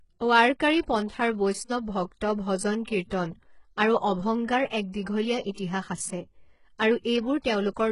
ৱাৰকাৰী পন্থাৰ বৈষ্ণৱ ভক্ত ভজন কীৰ্তন আৰু অভংগাৰ এক দীঘলীয়া ইতিহাস আছে আৰু এইবোৰ তেওঁলোকৰ